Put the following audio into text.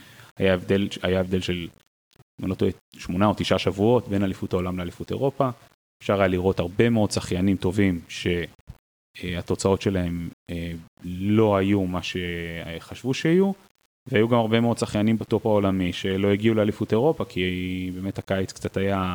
היה הבדל היה הבדל של אם אני לא טועה, שמונה או תשעה שבועות בין אליפות העולם לאליפות אירופה. אפשר היה לראות הרבה מאוד שחיינים טובים שהתוצאות שלהם אה, לא היו מה שחשבו שיהיו. והיו גם הרבה מאוד שחיינים בטופ העולמי שלא הגיעו לאליפות אירופה כי באמת הקיץ קצת היה